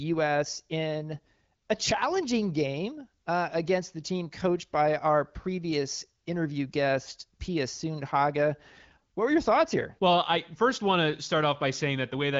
U.S. in a challenging game uh, against the team coached by our previous interview guest, Pia Sundhage. What were your thoughts here? Well, I first want to start off by saying that the way that